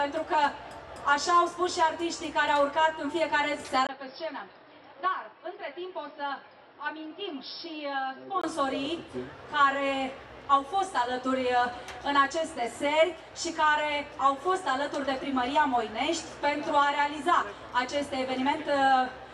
Pentru că așa au spus și artiștii care au urcat în fiecare seară pe scenă. Dar, între timp, o să amintim și uh, sponsorii care au fost alături uh, în aceste seri și care au fost alături de Primăria Moinești pentru a realiza acest eveniment